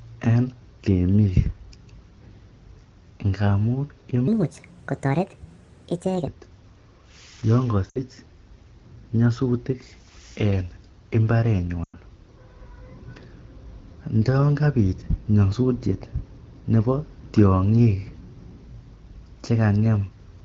en temik ngamun imuch kotoret icheket yoon kosich nyosutik en imbarenywan, ndoyon kabit nyosutiet nebo tiongik cheangem